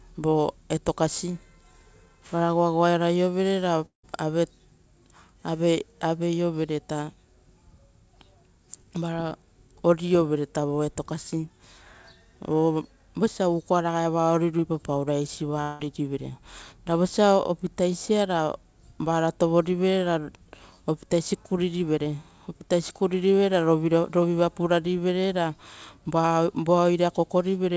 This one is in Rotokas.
vo etokasi. Vara goagioa raiovere vo etokasi o vosa ukoa raga ori ruipapau ra, eisi va oririvere. Ra vosa opitaisi ia ori ruipau, opitaisi ku riri vere, ra voa rovirivere orovisa purarivere. Ra voa oira koko rivere,